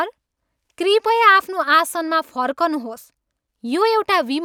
कृपया आफ्नो आसनमा फर्कनुहोस्। यो एउटा